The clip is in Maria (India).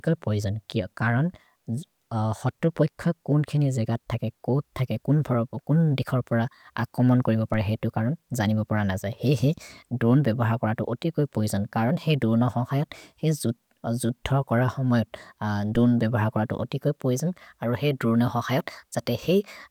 पोइजन् किअ, करन् होतो पएख कुन् खेनि जेगर् थके कुन् फरो प कुन् दिखर् पर आकोमन् करिमु पर हेतु करन्। जनिमु पर्हान् लज हे हे, द्रोन् बेबहर् करतु ओतिकल् पोइजन् करन् हे द्रोन होहयत्, हे जुथत् द्रोन् बेबहर् करतु ओतिकल् पोइजन्, अरो हे द्रोन होहयत् जते हे